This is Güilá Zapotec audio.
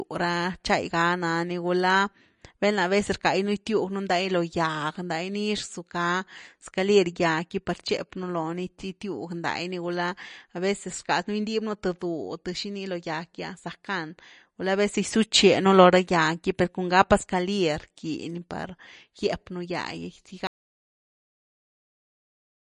ra, tchai ga nani gula val’na aveces rcaz nú gitiug un ndai lo gyag lani nix rzucka scalier guyag gy par guep nú lo ni tchi tiug ndai ni gulá aveces rcaz nú gindib nú th dúh th xini lo gyag gy a zackan gula a veces gisutche nú lo ra gyag gy per cun gá pa scalier rquin per gyep nú gya gi gigá